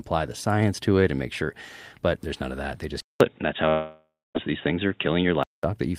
apply the science to it and make sure? But there's none of that. They just kill it, and that's how these things are killing your livestock that you